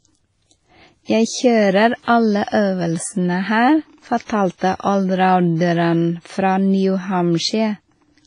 - Jeg kjører alle øvelsene her, fortalte allrounderen fra New Hampshire.